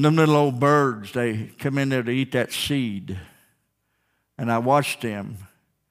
them little old birds, they come in there to eat that seed. And I watched them.